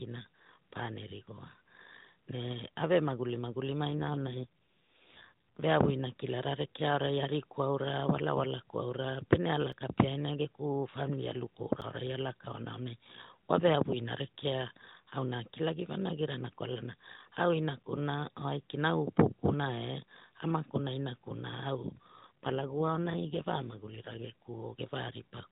para rigoa ne au magulia maguli mai na aonai veavu ina kalara rekea aurai ariku aura walawalaku aura pene a laka piaina geku famili alukoura aorai a laka oana aonai wa veavu ina rekea auna akilagi vanagi rana kwalana au inakuna or aikina au upukuna e amaku e inakuna au palagu aonai geva maguliragekuo geva ripa